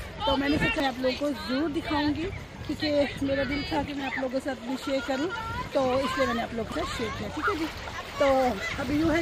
तो मैंने सोचा मैं आप लोगों को ज़रूर दिखाऊँगी क्योंकि मेरा दिल था कि मैं आप लोगों के साथ भी शेयर करूँ तो इसलिए मैंने आप लोगों के साथ शेयर किया ठीक है जी तो अभी यूँ है